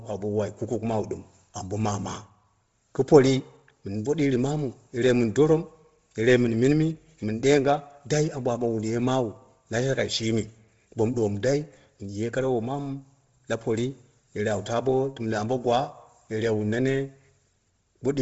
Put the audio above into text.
bo wai kukuku mawa ɗɨm. Amu bo mama ki poori mɨn bo ɗiiri mamu mɨn dorom yerei mɨn minni min ɗeenga dai ambo ambo wun ye woma la shakai shimi mi domo ɗuwomu mɨn ya kara womamu dai, la poori, yerei awu ta bo timne ambo gwa, yerei wun nene bo